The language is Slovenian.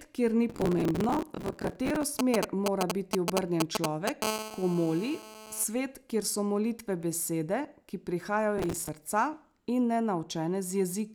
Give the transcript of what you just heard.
kjer ni pomembno, v katero smer mora biti obrnjen človek, ko moli, svet, kjer so molitve besede, ki prihajajo iz srca in ne naučene z jezika?